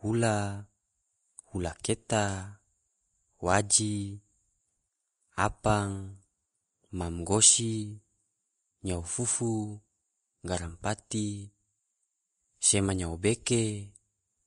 hula, hula keta, waji, apang, mam gosi, nyao fufu, garam pati, sema nyao beke,